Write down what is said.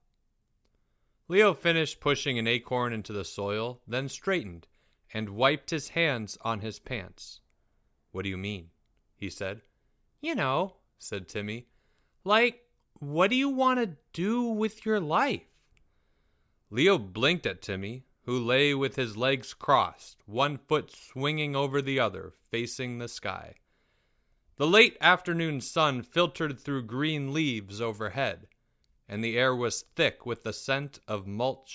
Leo finished pushing an acorn into the soil, then straightened and wiped his hands on his pants. What do you mean? he said. You know, said Timmy. Like, what do you want to do with your life? Leo blinked at Timmy, who lay with his legs crossed, one foot swinging over the other, facing the sky. The late afternoon sun filtered through green leaves overhead, and the air was thick with the scent of mulch